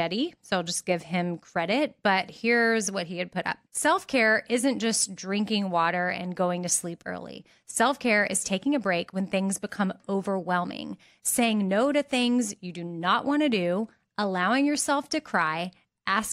Shetty. So I'll just give him credit. But here's what he had put up Self care isn't just drinking water and going to sleep early. Self care is taking a break when things become overwhelming, saying no to things you do not want to do allowing yourself to cry, asking